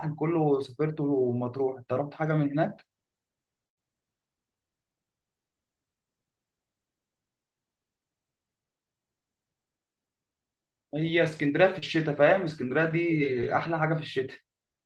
كله سافرته ومطروح انت رحت حاجه من هناك هي اسكندريه في الشتاء فاهم اسكندريه دي احلى حاجه في الشتاء